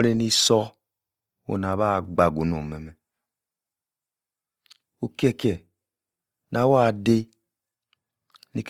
oneini-sor onah' bah-gba-gu-no'm meh-meh, okie-kie, nah-wah-dei,